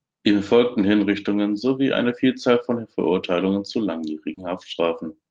Ihm folgten Hinrichtungen sowie eine Vielzahl von Verurteilungen zu langjährigen Haftstrafen.